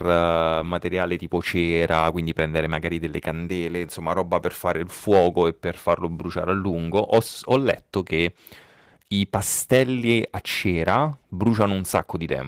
eh, materiale tipo cera, quindi prendere magari delle candele, insomma, roba per fare il fuoco e per farlo bruciare a lungo. Ho, s- ho letto che i pastelli a cera bruciano un sacco di tempo,